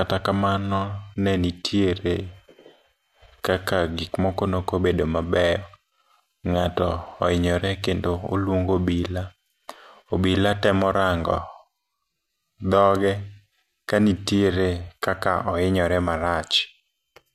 kata kamano ne nitiere kaka gik moko nokobedo maber. Ng'ato ohinyore kendo oluong obila, obila temo rango dhoge ka nitiere kaka ohinyore marach.